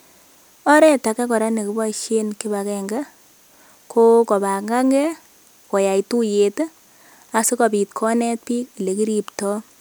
Oret age kora nekiboisien kipagenge ko kobangange koyai tuiyet asikobit konet biik ole kiripto